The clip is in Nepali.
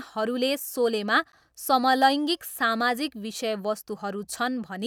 सोलेमा समलैङ्गिक सामाजिक विषयवस्तुहरू छन् भनी